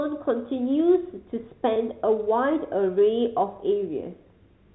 continues to spend a wide array of areas